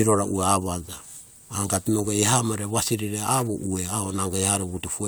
merora ueh awo aja angatonogo eha emire awriri re awo ueh nangoeha re vutofue